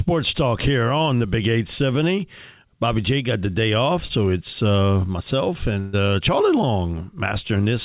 Sports Talk here on the Big 870. Bobby J got the day off, so it's uh, myself and uh, Charlie Long mastering this